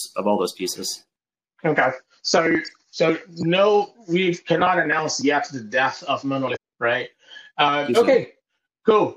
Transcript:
of all those pieces. Okay, so so no, we cannot announce yet the death of monolithic right? Uh, okay, cool,